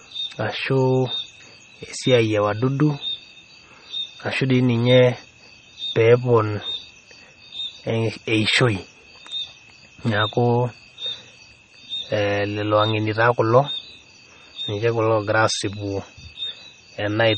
ashu esiai ewadudu ashu dei ninye pee epon eishoi ,neeku lelo angeni taa kulo ninche kulo ogira asipu ena